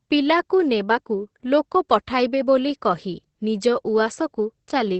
ପିଲାକୁ ନେବାକୁ ଲୋକ ପଠାଇବେ ବୋଲି କହି, ନିଜ ଉଆସକୁ